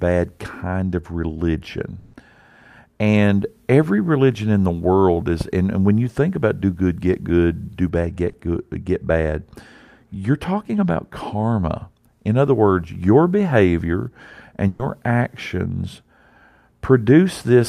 bad kind of religion. And every religion in the world is, and, and when you think about do good, get good, do bad, get good, get bad, you're talking about karma. In other words, your behavior and your actions produce